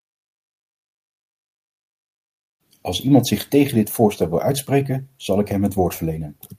Als iemand zich tegen dit voorstel wil uitspreken, zal ik hem het woord verlenen.